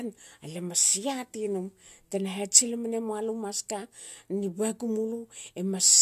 akue mas yatinum te na hatsil mne malu maska ni bakuu mulu emas